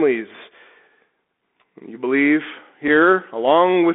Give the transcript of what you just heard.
families. You believe here, along with